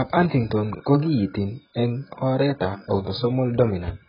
Huntington ko kiinti eng' oretap autosomal dominant.